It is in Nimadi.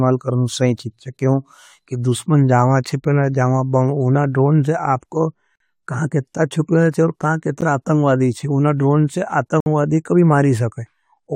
करना सही चीज़ है। क्यों कि दुश्मन जामा चिपना है, जामा बंबना है, उन्हां ड्रोन से आपको कहा किता चुक्ले थे और कहा किता आतंग्वादी थे। उन्हां ड्रोन से आतंग्वादी कभी मारी सके, वो